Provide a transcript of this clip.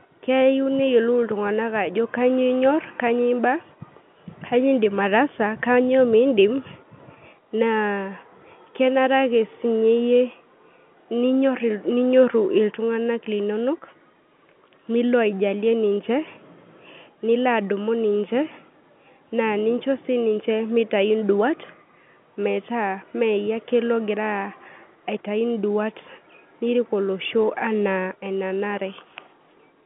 keiu neyiolou iltung'anak ajo kanyio inyorr kanyio imba kanyio indim ataasa kanyio mindim naa kenare ake sinye iyie ninyorr ninyorru iltung'anak linonok nilo aijalie ninche nilo adumu ninche naa ninche sininche mitayu induat metaa mee iyie ake logira aitai induat nirik olosho anaa enanare.